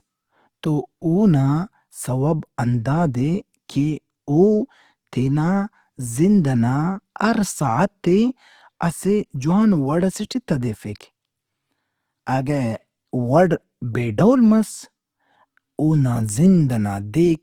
تواونا سوب ہنداد اے کہ او تینا زند ئنا ہر ساعت ئے اسہ جوانو وڑ ئسے ٹی تدیفک۔ اگہ وڑ بے ڈول مس، اونا زند ئنا دیک